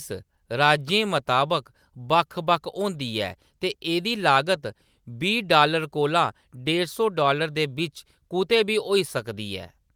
राज्यें मताबक बक्ख-बक्ख होंदी ऐ ते एह्‌‌‌दी लागत बीह् डालर कोला डेढ सौ डालर दे बिच्च कुतै बी होई सकदी ऐ।